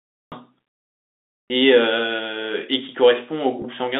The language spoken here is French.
humain et, euh, et qui correspond au groupe sanguin